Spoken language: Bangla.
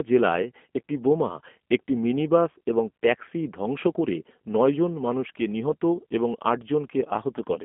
জেলায় একটি বোমা একটি মিনিবাস এবং ট্যাক্সি ধ্বংস ক'রে, নয়জন মানুষকে নিহত এবং আটজনকে আহত করে।